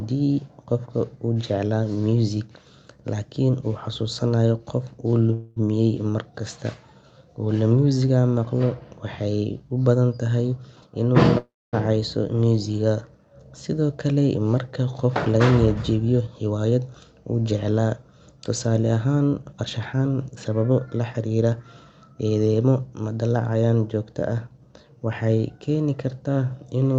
haddii qof uu jeclaa muusig laakiin uu xasuusanayo qof uu lumiyay markasta oo uu muusigga maqlo, waxay u badan tahay inuu nacayso muusigga. Sidoo kale, marka qof laga niyad jabiyo hiwaayad uu jeclaa, tusaale ahaan farshaxan, sababo la xiriira eedeymo ama dhaleecayn joogto ah, waxay keeni kartaa inuu